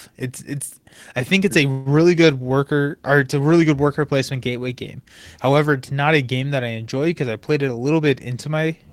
It's it's I think it's a really good worker or it's a really good worker placement gateway game. However, it's not a game that I enjoy because I played it a little bit into my